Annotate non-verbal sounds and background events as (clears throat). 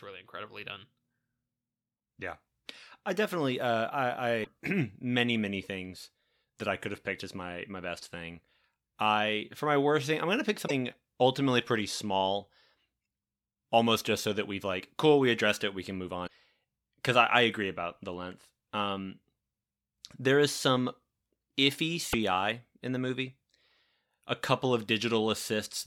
really incredibly done. Yeah, I definitely uh, I, I (clears throat) many many things that I could have picked as my my best thing. I for my worst thing, I'm gonna pick something ultimately pretty small, almost just so that we've like, cool, we addressed it, we can move on. Because I, I, agree about the length. Um, there is some iffy CGI in the movie, a couple of digital assists